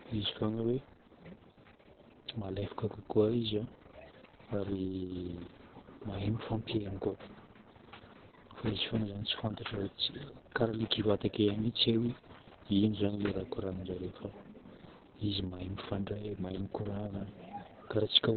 izy fôgna hoe malefaka kokoa izy ary mahay mifampihaino koa. Fa izy fôgna zagny tsy fantatra hoe tsy- karaha kiva takeo ihany tsy hay hoe ino zagny ilay raha koragnin-jareo fa izy mahay mifandray, mahay mikoragna karaha antsika